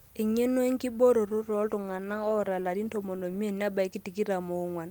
eng'eno enkibooroto tooltung'anak oota ilarin tomon oimiet nebaiki tikitam oong'wan